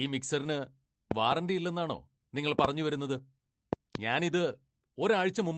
മിക്സറിന് warranty ഇല്ലെന്നാണോ നിങ്ങൾ പറഞ്ഞു വരുന്നത്? ഞാൻ ഇത് ഒരാഴ്ച